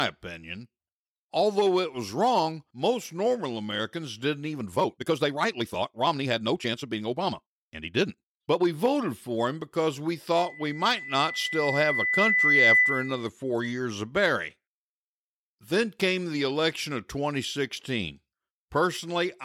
opinion. Although it was wrong, most normal Americans didn't even vote because they rightly thought Romney had no chance of beating Obama, and he didn't. But we voted for him because we thought we might not still have a country after another four years of Barry. Then came the election of 2016. Personally,